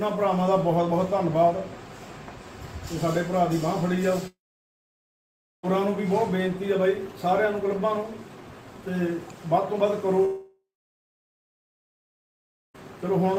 ਉਹਨਾਂ ਭਰਾਵਾਂ ਦਾ ਬਹੁਤ ਬਹੁਤ ਧੰਨਵਾਦ ਤੇ ਸਾਡੇ ਭਰਾ ਦੀ ਬਾਹ ਫੜੀ ਜਾਓ ਹੋਰਾਂ ਨੂੰ ਵੀ ਬਹੁਤ ਬੇਨਤੀ ਹੈ ਬਾਈ ਸਾਰਿਆਂ ਨੂੰ ਕਲੱਬਾਂ ਨੂੰ ਤੇ ਵੱਧ ਤੋਂ ਵੱਧ ਕਰੋ ਚਲੋ ਹੁਣ